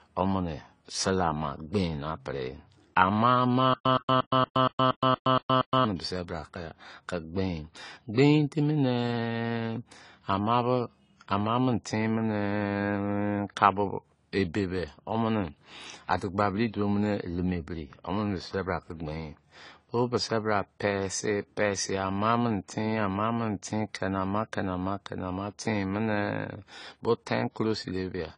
Omini sili ama obein na pri yi. Ama, ama, Womini bisi bra ke gbein yi. Gbein timi ne, ama be, ama mini tin mini kabu ebe be wornin adagbabiri duo mu ne elemebiri worim bisi bra ki gbein yi. Wo bisi bra pesi, pesi, ama mini tin, ama mini tin keni ama, keni ama tin timi ne̱.